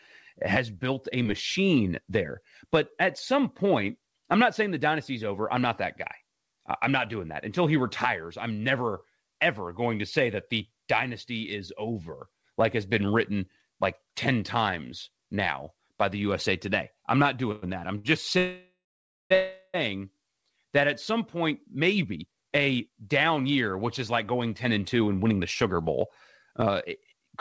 has built a machine there. But at some point, I'm not saying the dynasty's over. I'm not that guy. I'm not doing that until he retires. I'm never ever going to say that the dynasty is over, like has been written like 10 times now by the USA Today. I'm not doing that. I'm just saying that at some point, maybe a down year, which is like going 10 and 2 and winning the Sugar Bowl, uh,